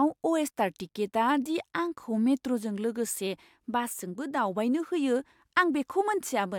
अइस्टार टिकेटआ दि आंखौ मेट्र'जों लोगोसे बासजोंबो दावबायनो होयो आं बेखौ मोनथियामोन!